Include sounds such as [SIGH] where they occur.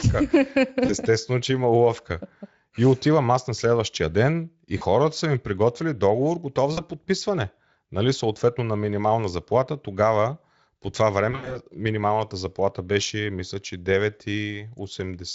[LAUGHS] Естествено, че има ловка. И отивам аз на следващия ден и хората са ми приготвили договор, готов за подписване. Нали, съответно на минимална заплата, тогава по това време минималната заплата беше, мисля, че 9,80.